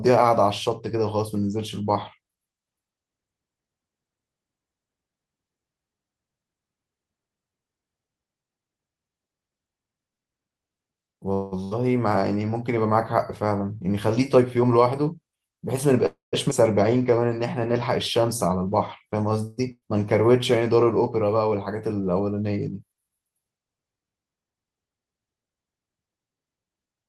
قاعده على الشط كده وخلاص ما ننزلش البحر والله مع يعني ممكن يبقى معاك حق فعلا يعني خليه طيب في يوم لوحده بحيث ما نبقاش متسربعين كمان ان احنا نلحق الشمس على البحر فاهم قصدي ما نكروتش يعني دار الاوبرا بقى والحاجات الاولانيه دي